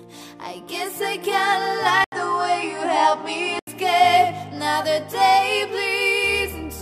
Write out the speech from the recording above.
I guess I kinda like the way you help me escape. Now the day bleeds into